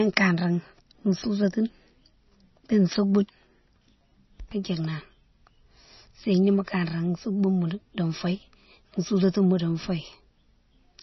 Ni kanréghi sousa tine di souboune, fé yike nani, séyima ni mo kanréghi soubouma di fouye, sousatima di fouye,